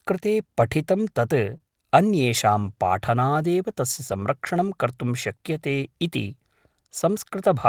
पठितं तत् अन्येषां पाठनादेव तस्य संरक्षणं कर्तुं शक्यते इति संस्कृतभाषायाः